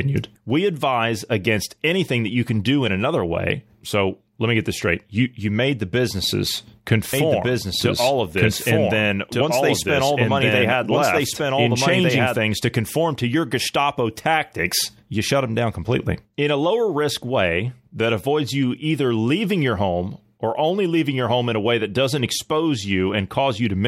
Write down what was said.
we advise against anything that you can do in another way. So let me get this straight. You, you made the businesses conform to all of this. And then once they spent all the money they had left in changing things to conform to your Gestapo tactics, you shut them down completely. In a lower risk way that avoids you either leaving your home or only leaving your home in a way that doesn't expose you and cause you to